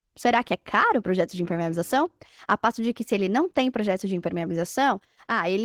Será que é caro o projeto de impermeabilização? A passo de que se ele não tem projeto de impermeabilização, ah, ele